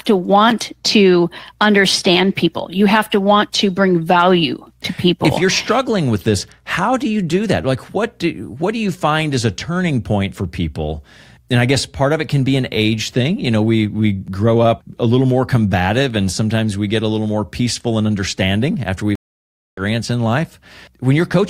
to want to understand people. You have to want to bring value to people. If you're struggling with this, how do you do that? Like what do what do you find as a turning point for people? And I guess part of it can be an age thing. You know, we we grow up a little more combative and sometimes we get a little more peaceful and understanding after we've experience in life. When you're coaching